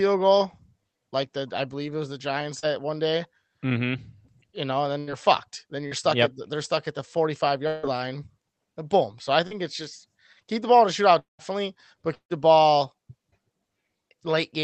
field goal, like the I believe it was the Giants that one day. Mm-hmm. You know, and then you're fucked. Then you're stuck. Yep. At, they're stuck at the 45 yard line. boom. So I think it's just keep the ball to shoot out definitely, but keep the ball late